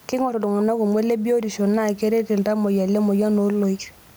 Keing'orr iltungana kumok le biotisho naa keret iltamoyia lemoyian ooloik.